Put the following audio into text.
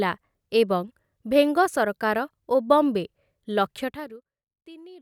ଏବଂ ଭେଙ୍ଗସରକାର ଓ ବମ୍ବେ ଲକ୍ଷ୍ୟ ଠାରୁ ତିନି